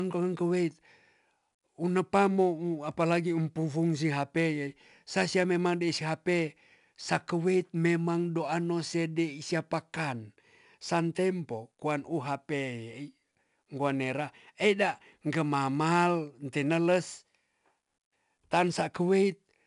korong korowei wunepamoi apalagi umpu fungsi hp ye sasya mema de si hp sakowid memang do ano sede i sayapa kan san tempo kuan u hp i guanera eda gemahal-mahal teneles tansa kuweit